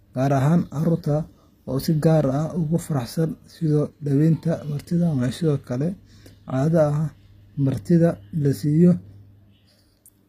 gaar ahaan carruurta oo si gaar ah ugu faraxsan soo dhaweynta martida. Waxaa sidoo kale caado ah in martida la siiyo